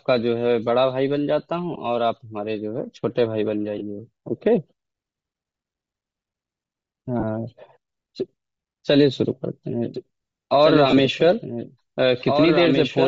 जो है बड़ा भाई बन जाता हूँ और आप हमारे जो है छोटे भाई बन जाइए ओके हाँ च- चलिए शुरू करते हैं और रामेश्वर अ, कितनी देर से फोन